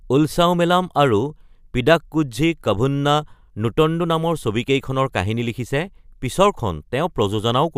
উলছাৱমেলাম আৰু পিডাককোঝি ক’ভুন্না নুটণ্ডু নামৰ ছবিকেইখনৰ কাহিনী লিখিছে, পিছৰখন তেওঁ প্ৰযোজনাও